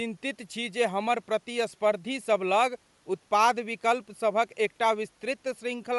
चिन्तित छी जे हमर प्रतिस्पर्धीसभ लग उत्पाद विकल्पसभक एकटा विस्तृत शृङ्खला